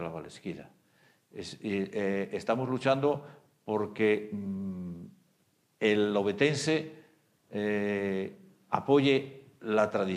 la Valesquida. Eh, estamos luchando porque mm, el obetense eh, apoye la